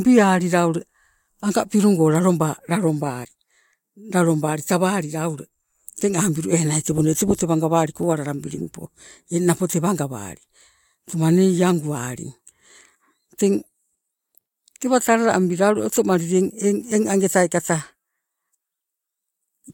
umbialila ule anga pilungo lalo lalobali, lalobali tawalila ule teng apambilu enai tewo nee tewo tawangawaliko owalalabilimpo eng napo tewangawali, tuma nee ianguwaling. Teng tewa talala abila ule otomalili eng ange tai kata